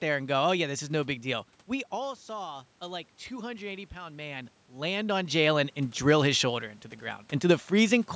there and go, oh yeah, this is no big deal. We all saw a like 280 pound man land on Jalen and drill his shoulder into the ground, into the freezing